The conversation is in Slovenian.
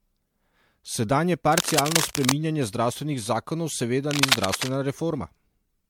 Sedanje parcialno spreminjanje zdravstvenih zakonov seveda ni zdravstvena reforma.